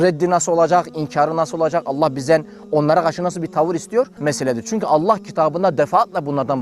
reddi nasıl olacak, inkarı nasıl olacak, Allah bizden onlara karşı nasıl bir tavır istiyor. meseledir. Çünkü Allah kitabında defaatle bunlardan